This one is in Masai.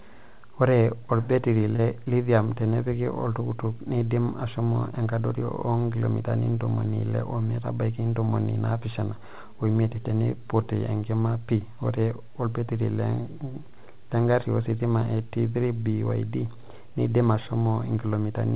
Oree olbetiri le Lithium tenepiki oltukutuk neidim ashomo enkadori oonkilomitani ntomoni ile ometabaik ntomoni naapishana oimiet teiniputi enkima pii oree olbetiri legarii ositima e T3 BYD neidim ashomo inkilomitani